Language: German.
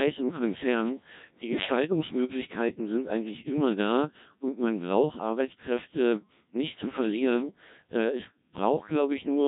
es ein Konzern, die Gestaltungsmöglichkeiten sind eigentlich immer da und man braucht Arbeitskräfte nicht zu verlieren. Äh, es braucht, glaube ich, nur